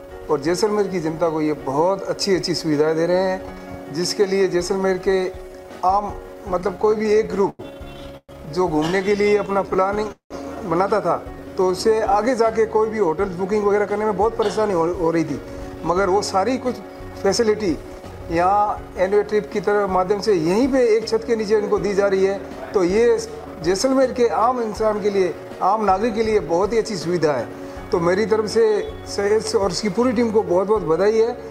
और जैसलमेर की जनता को ये बहुत अच्छी अच्छी सुविधाएं दे रहे हैं जिसके लिए जैसलमेर के आम मतलब कोई भी एक ग्रुप जो घूमने के लिए अपना प्लानिंग बनाता था तो उससे आगे जाके कोई भी होटल बुकिंग वगैरह करने में बहुत परेशानी हो, हो रही थी मगर वो सारी कुछ फैसिलिटी यहाँ एनुअल ट्रिप की तरह माध्यम से यहीं पे एक छत के नीचे इनको दी जा रही है तो ये जैसलमेर के आम इंसान के लिए आम नागरिक के लिए बहुत ही अच्छी सुविधा है तो मेरी तरफ से सहेज और उसकी पूरी टीम को बहुत बहुत बधाई है